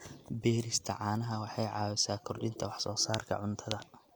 Beerista caanaha waxay caawisaa kordhinta wax soo saarka cuntada.